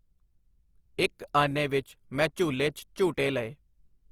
ਇੱਕ ਆਨੇ ਵਿੱਚ ਮੈਂ ਝੂਲੇ 'ਚ ਝੂਟੇ ਲਏ.